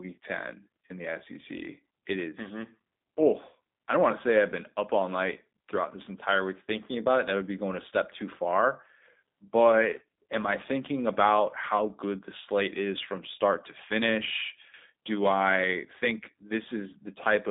week 10 in the SEC. It is, mm-hmm. oh, I don't want to say I've been up all night throughout this entire week thinking about it. That would be going a step too far. But am I thinking about how good the slate is from start to finish? do I think this is the type